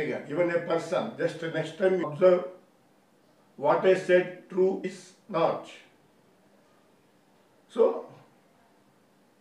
figure, even a person. Just next time observe what I said true is not. So,